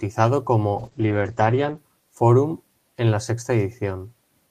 rebautizado como Libertarian Forum en la sexta edición.